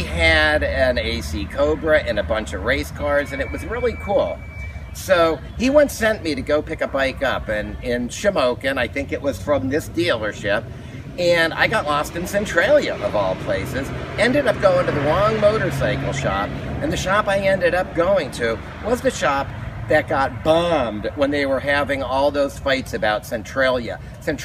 had an AC Cobra and a bunch of race cars, and it was really cool. So he once sent me to go pick a bike up and in Shamokin, I think it was from this dealership, and I got lost in Centralia, of all places. Ended up going to the wrong motorcycle shop, and the shop I ended up going to was the shop that got bombed when they were having all those fights about Centralia.